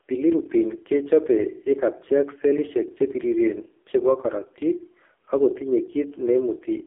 Bilirubin kechope yekapcheak selishwek chebiriren chebo korotik ak kotinye kiit neimuti